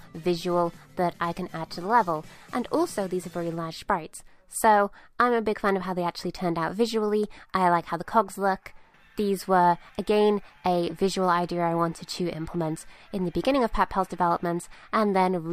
visual that I can add to the level. And also, these are very large sprites. So I'm a big fan of how they actually turned out visually. I like how the cogs look. These were, again, a visual idea I wanted to implement in the beginning of Pat development and then